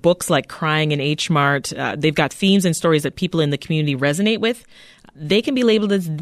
books like Crying in H Mart. Uh, they've got themes and stories that people in the community resonate with. They can be labeled as